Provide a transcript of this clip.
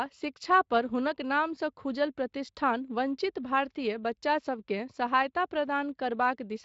शिक्षा पर हुनक नामसँ खुजल प्रतिष्ठान वञ्चित भारतीय बच्चासबकेँ सहायता प्रदान करबाक